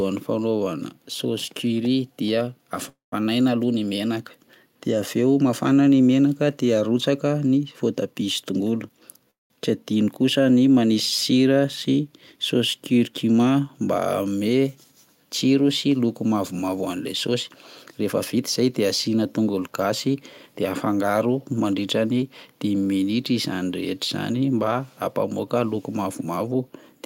fanaovana saosy curry dia afanaina aloha ny menaka de aveo mafana ny menaka de arotsaka ny vaotabia sy tongolo tsy adino kosa ny manisy sira sy saosy kurkuma mba hanome tsiro sy loko mavomavo anin'ilay saosy, rehefa vita zay dia asina tongolo gasy dia afangaro mandritra ny dimy minitra izany rehetra izay mba hampamoaka loko mavomavo